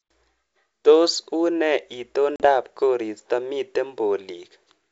Tos une itondab koristo miten bolik